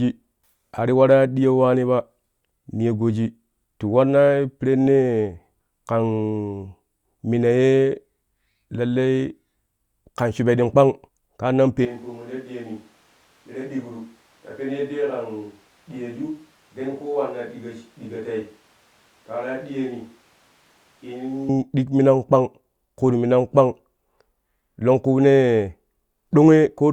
a ti waraa ɗiyo waani ba niyo goji ti wannai pirennee kan mina yee lallai kan shubetin kpang kaan nan peen ponun ta ɗiyoni ye ta ɗikru ta pen yeddee kan ɗiyeju then koo wanna ɗiko tei ta waraa ɗiyoni in ɗik minan kpang kuut minan kpang longkunee ɗonge ƙoo